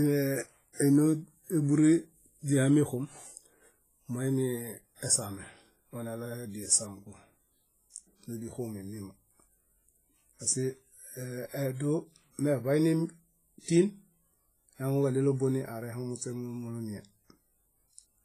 énoebure źiɦamexom moimi esaame waneloya diel sámuko doźuxumemiama pase dó, meḃai tin, ehaŋu ġáɭelo buni aerehaŋu muśe múlu múlu tĩe